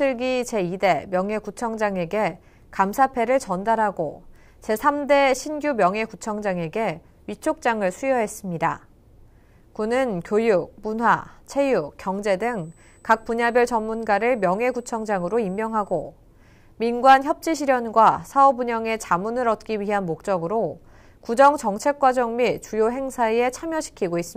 7기 제2대 명예구청장에게 감사패를 전달하고 제3대 신규 명예구청장에게 위촉장을 수여했습니다. 구는 교육, 문화, 체육, 경제 등 각 분야별 전문가를 명예구청장으로 임명하고 민관 협치 실현과 사업 운영의 자문을 얻기 위한 목적으로 구정 정책 과정 및 주요 행사에 참여시키고